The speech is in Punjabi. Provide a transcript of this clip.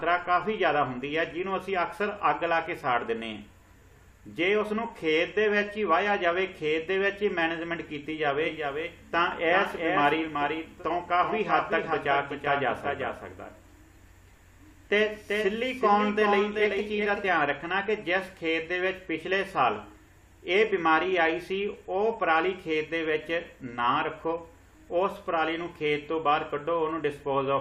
ਮਾਤਰਾ ਕਾਫੀ ਜ਼ਿਆਦਾ ਹੁੰਦੀ ਹੈ ਜਿਹਨੂੰ ਅਸੀਂ ਅਕਸਰ ਅੱਗ ਲਾ ਕੇ ਸਾੜ ਦਿੰਨੇ ਆ ਜੇ ਉਸ ਨੂੰ ਖੇਤ ਦੇ ਵਿੱਚ ਹੀ ਵਾਇਆ ਜਾਵੇ ਖੇਤ ਦੇ ਵਿੱਚ ਹੀ ਮੈਨੇਜਮੈਂਟ ਕੀਤੀ ਜਾਵੇ ਤਾਂ ਇਸ ਬਿਮਾਰੀ ਤੋਂ ਕਾਫੀ ਹੱਦ ਤੱਕ ਬਚਾਅ ਕੀਤਾ ਜਾ ਸਕਦਾ ਹੈ ਤੇ ਸਿੱਲੀ ਦੇ ਲਈ ਇੱਕ ਚੀਜ਼ ਦਾ ਧਿਆਨ ਰੱਖਣਾ ਕਿ ਜਿਸ ਖੇਤ ਦੇ ਵਿੱਚ ਪਿਛਲੇ ਸਾਲ ਇਹ ਬਿਮਾਰੀ ਆਈ ਸੀ ਉਹ ਪਰਾਲੀ ਖੇਤ ਦੇ ਵਿੱਚ ਨਾ ਰੱਖੋ ਉਸ ਪਰਾਲੀ ਨੂੰ ਖੇਤ ਤੋਂ ਬਾਹਰ ਕੱਢੋ ਉਹਨੂੰ ਡਿਸਪੋਜ਼ ਆਫ